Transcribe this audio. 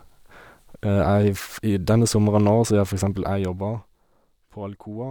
æ if I denne sommeren nå så har for eksempel jeg jobba på Alcoa.